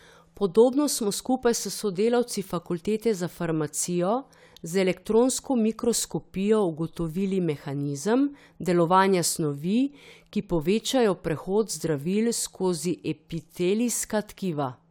Podobno smo skupaj s sodelavci fakultete za farmacijo z elektronsko mikroskopijo ugotovili mehanizem delovanja snovi, ki povečajo prehod zdravil skozi epitelijska tkiva.